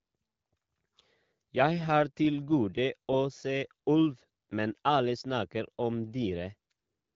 - Jeg har til gode å se ulv , men alle snakker om dyret.